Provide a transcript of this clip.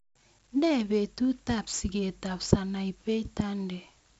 Nee betutap sigetap Sanaipei Tande